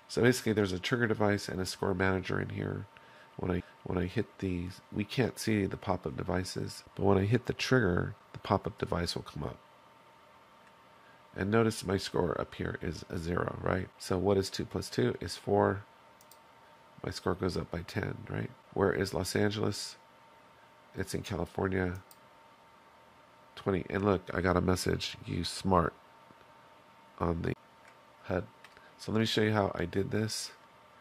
So basically, there's a trigger device and a score manager in here. When I hit these, we can't see the pop-up devices, but when I hit the trigger, the pop-up device will come up. And notice my score up here is a zero, right? So what is two plus two is four. My score goes up by 10, right? Where is Los Angeles? It's in California. 20. And look, I got a message, you smart, on the HUD. So let me show you how I did this.